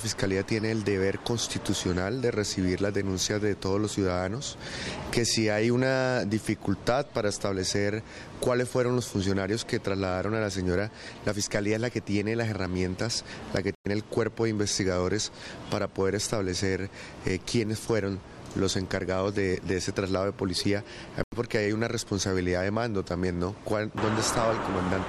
Fiscalía tiene el deber constitucional de recibir las denuncias de todos los ciudadanos, que si hay una dificultad para establecer cuáles fueron los funcionarios que trasladaron a la señora, la Fiscalía es la que tiene las herramientas, la que tiene el cuerpo de investigadores para poder establecer eh, quiénes fueron los encargados de, ese traslado de policía, además porque hay una responsabilidad de mando también, ¿no? ¿Dónde estaba el comandante